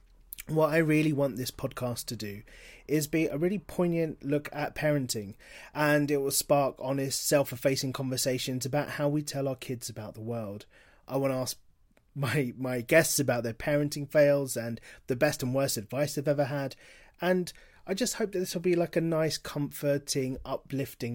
what I really want this podcast to do is be a really poignant look at parenting, and it will spark honest, self effacing conversations about how we tell our kids about the world. I want to ask my my guests about their parenting fails and the best and worst advice they've ever had and I just hope that this will be like a nice comforting uplifting